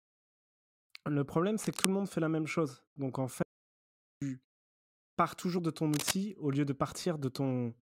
le problème, c'est que tout le monde fait la même chose. Donc en fait, tu Part toujours de ton outil au lieu de partir de ton